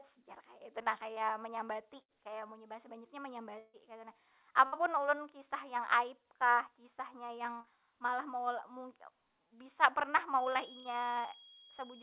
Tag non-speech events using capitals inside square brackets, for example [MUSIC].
jar kaya aitu nah, kaya menyambati. Kaya munnya bahasa banjarnya menyambati kaytu nah. Apapun ulun kisah yang aib kah, kisahnya yang malah [HESITATION] bisa pernah maulah inya sebujurnya